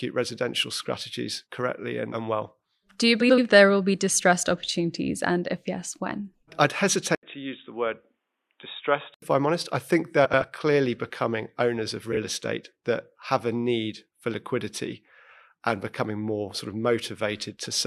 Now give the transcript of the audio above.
residential strategies correctly and, and well. Do you believe there will be distressed opportunities? And if yes, when? I'd hesitate to use the word distressed, if I'm honest. I think there are clearly becoming owners of real estate that have a need for liquidity and becoming more sort of motivated to